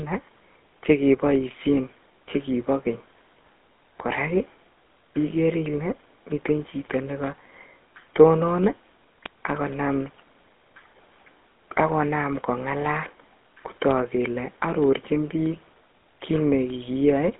chekeboishen chekibo keny, kora ikere ilee miten chito nekotonon ak konam kong'alal kotok kelee arorchin biik kiit nekoyoe